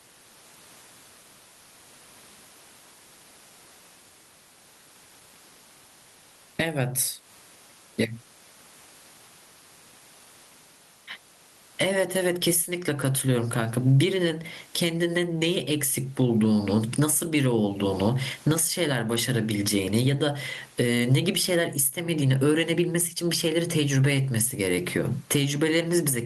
Evet. Evet evet kesinlikle katılıyorum kanka. Birinin kendinde neyi eksik bulduğunu, nasıl biri olduğunu, nasıl şeyler başarabileceğini ya da e, ne gibi şeyler istemediğini öğrenebilmesi için bir şeyleri tecrübe etmesi gerekiyor. Tecrübelerimiz bize